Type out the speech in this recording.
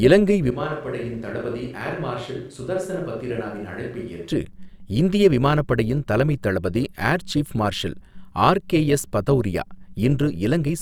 இலங்கை விமானப்படையின் தளபதி air marshal Sudarshana பத்திரனாவின் அழைப்பை ஏற்று இந்திய விமானப் படையின் தலைமைத் தளபதி air chief marshal RKS Bhadauria இன்று இலங்கை